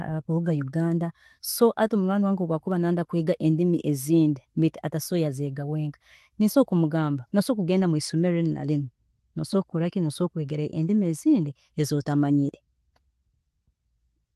abakuruga mu Uganda, so hati munywaani wange obu akuba nayenda kwega endimi ezindi, osobola kumugamba asobola kugenda mumasomero agasobora kukoraki, agasobora kwegesa endimi ezindi ezi otamanyire